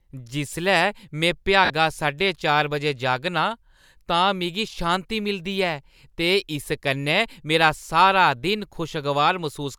जिसलै मैं भ्यागा साढे चार बजे जागना आं तां मिगी शांति मिलदी ऐ ते इस कन्नै में सारा दिन खुशगवार मसूस